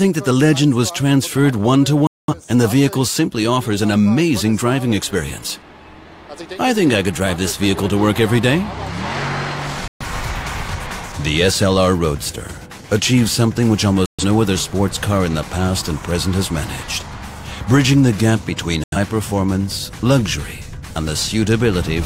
think that the legend was transferred one to one, and the vehicle simply offers an amazing driving experience. I think I could drive this vehicle to work every day. The SLR Roadster achieve something which almost no other sports car in the past and present has managed, bridging the gap between high performance, luxury, and the suitability